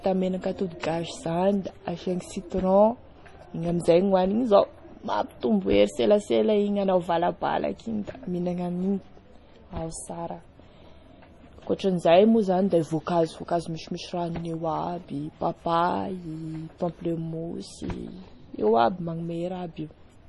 tamenaky atody gasy zany da asiagny citron, igny aminizay hoanigny zao, mampitombo hery selasela igny anao valabalaky igny da mihinagna an'igny da ao sara, ankoatra an'izay moa zany da e voankazo, voankazo misy ranoranoniny io aby izy, papaye, pamplemousse, reo aby magnome hery aby io.